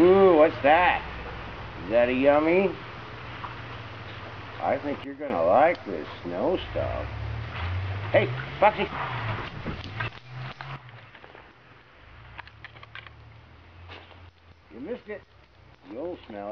Ooh, what's that? Is that a yummy? I think you're going to like this snow stuff. Hey, Foxy! You missed it. You'll smell